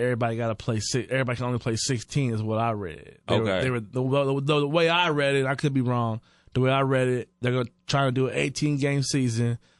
everybody got to play six, everybody can only play 16 is what I read. They okay, were, they were the, the, the, way I read it, I could be wrong. The way I read it, they're gonna try to do an 18 game season,